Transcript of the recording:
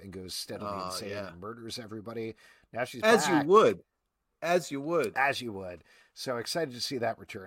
and goes steadily ah, insane yeah. and murders everybody. Now she's as back. you would, as you would, as you would. So excited to see that return.